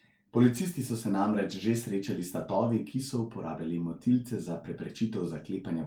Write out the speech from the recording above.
Policisti so se namreč že srečali s tatovi, ki so uporabljali motilce za preprečitev zaklepanja